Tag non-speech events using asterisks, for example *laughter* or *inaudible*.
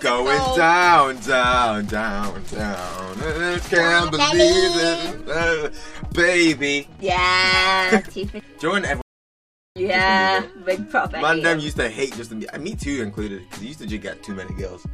going go. down, down, down, down. can't believe it. Uh, baby. Yeah. *laughs* Jordan, everyone Yeah, big problem. Man, them used to hate just to me too included, because he used to just get too many girls